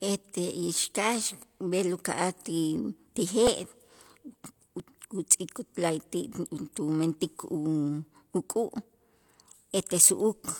Ete ixkax b'el uka'aj ti je' kutz'ik la'ayti' tumentik u- uk'u' ete su'uk,